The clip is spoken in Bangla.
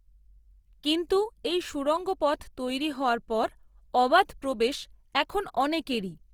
কিন্ত্ত এই সুড়ঙ্গ পথ তৈরি হওয়ার পর অবাধ প্রবেশ এখন অনেকেরই